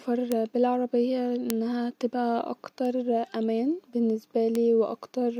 الرسم رحت كذا متحف رسم كانو بالنسبالي ممتعين-لان انا شخص هوايتي المفضلع الرسم بحب اتفرج علي الرسومات وازاي الناس-بتحط الخطوط بكل دقه-والرسمه بتبقي مفصله جدا وبتبقي